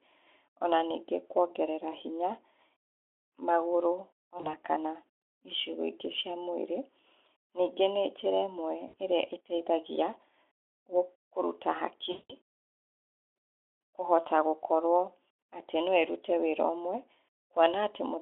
ona ningĩ kuongrera hinya magũrũ ona kana icigo ingĩ cia mwĩrĩ. Ningĩ nĩ njĩra ĩmwe ĩrĩa ĩteithagia kũruta hakiri kũhota gũkorwo atĩ no ĩrute wĩra ũmwe, kuona atĩ